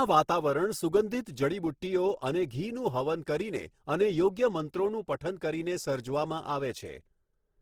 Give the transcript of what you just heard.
વાતાવરણ સુગંધિત જડીબુટ્ટીઓ અને ઘીનું હવન કરીને અને યોગ્ય મંત્રોનું પઠન કરીને સર્જવામાં આવે છે.